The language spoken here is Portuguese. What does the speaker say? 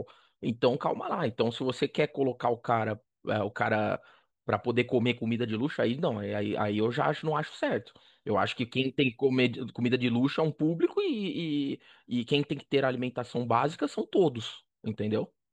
Então, calma lá. Então, se você quer colocar o cara, é, o cara para poder comer comida de luxo, aí não, é, aí, aí eu já acho, não acho certo. Eu acho que quem tem que comer de- comida de luxo é um público e, e, e quem tem que ter alimentação básica são todos, entendeu?